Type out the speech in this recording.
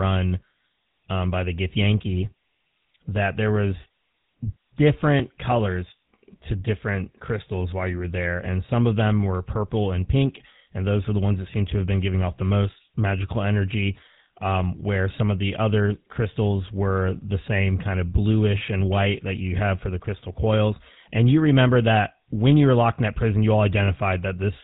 run um, by the Githyanki that there was different colors to different crystals while you were there and some of them were purple and pink and those were the ones that seemed to have been giving off the most magical energy um, where some of the other crystals were the same kind of bluish and white that you have for the crystal coils and you remember that when you were locked in that prison you all identified that this